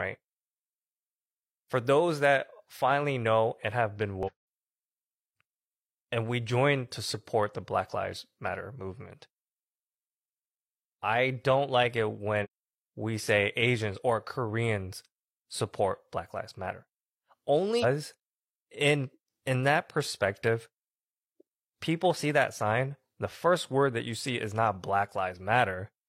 right? For those that finally know and have been and we join to support the Black Lives Matter movement. I don't like it when we say Asians or Koreans support Black Lives Matter. Only because in in that perspective, people see that sign, the first word that you see is not Black Lives Matter